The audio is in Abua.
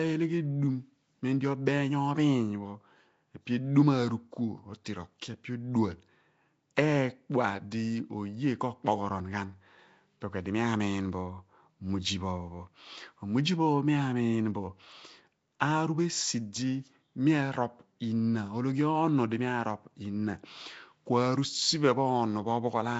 ologhi edum mem di obeeny ophiiny pho epe edum arukwo oten r'oki epe odual eekpua di oye ko/kpoghoron ghan epe ku edi mi amiin bo muzi pho ophon pho a'muzi pho mi amiin bo aaru esi di mi aroph ihna ologhi oonu di mi aroph ihna ku aaru siphe pho ophughol ani